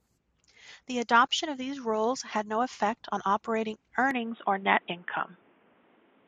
The adoption of these rules had no effect on operating earnings or net income.